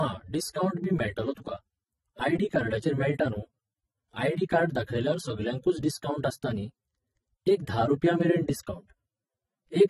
आं, डिस्कावन्टबी मेळटलो तुका. आयडी कार्डाचेर मेळटा न्हूं. आयडी कार्ड दाखयल्यार सगल्यांकूच डिस्कावन्ट आसता न्ही. एक धा रुपयांममेरेन डिस्कावन्ट. एक